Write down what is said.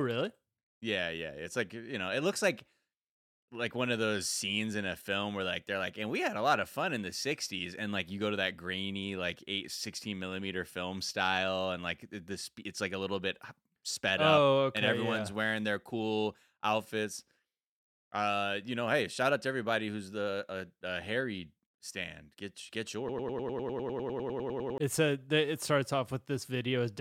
really? Yeah, yeah. It's like, you know, it looks like like one of those scenes in a film where like they're like and we had a lot of fun in the 60s and like you go to that grainy like 8 16 millimeter film style and like this it's like a little bit sped up oh, okay, and everyone's yeah. wearing their cool outfits uh you know hey shout out to everybody who's the uh, uh, harry stand get get yours it's a it starts off with this video is